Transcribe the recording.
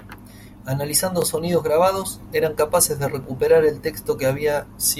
Analizando sonidos grabados, eran capaces de recuperar el texto que había sido